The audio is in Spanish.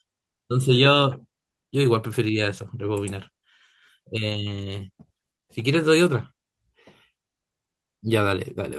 Entonces yo, yo igual preferiría eso, rebobinar. Eh, si quieres doy otra. Ya, dale, dale,